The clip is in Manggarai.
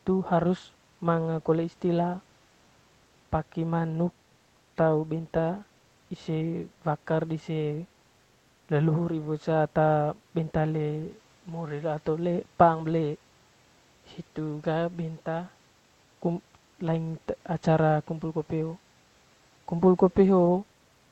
hitu harus manga kole istila paki manuk tau benta ise wakar dise lelluhur iwo ce ata benta le mori paang be le hitu ga benta laing acara kumpul kope hoo, kumpul kope hoo